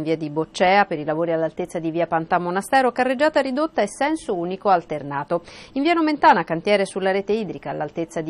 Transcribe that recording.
via di Boccea per il lavori all'altezza di via Pantà Monastero, carreggiata ridotta e senso unico alternato. In via Nomentana, cantiere sulla rete idrica all'altezza di